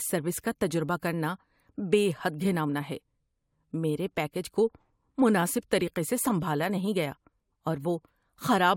Service کا تجربہ کرنا بے حد گھناؤنا ہے۔ میرے پیکیج کو مناسب طریقے سے سنبھالا نہیں گیا اور وہ خراب